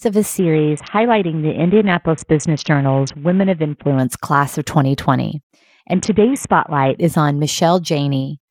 of a series highlighting the Indianapolis Business Journal's Women of Influence class of 2020. And today's spotlight is on Michelle Janney,